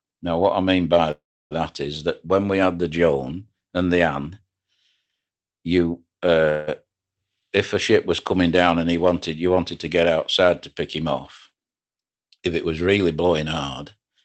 Now, what I mean by that is that when we had the Joan and the Anne, you, uh, if a ship was coming down and he wanted, you wanted to get outside to pick him off. If it was really blowing hard,